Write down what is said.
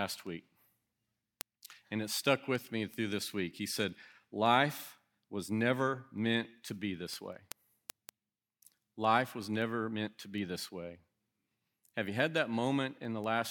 last week and it stuck with me through this week. He said, Life was never meant to be this way. Life was never meant to be this way. Have you had that moment in the last